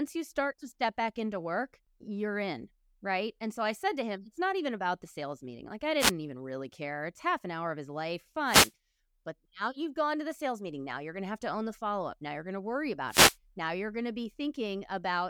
you start to step back into work, you're in, right? And so I said to him, it's not even about the sales meeting. Like I didn't even really care. It's half an hour of his life. Fine. But now you've gone to the sales meeting. Now you're going to have to own the follow up. Now you're going to worry about it. Now you're going to be thinking about